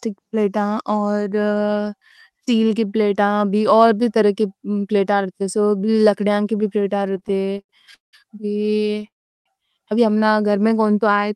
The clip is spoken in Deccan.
پلیٹاں اور اسٹیل کی پلیٹاں، اور بھی طرح کی پلیٹاں رکھتے ہیں۔ اور لکڑی کی پلیٹاں رکھتے ہیں۔ ابھی ہمناں گھر میں کون تو